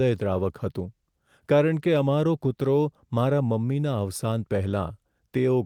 હૃદયદ્રાવક હતું કારણ કે અમારો કૂતરો મારાં મમ્મીના અવસાન પહેલાં તેઓ